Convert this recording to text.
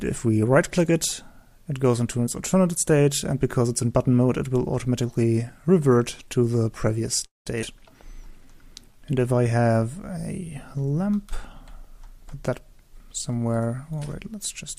if we right click it, it goes into its alternate state, and because it's in button mode, it will automatically revert to the previous state. And if I have a lamp put that somewhere. All right, let's just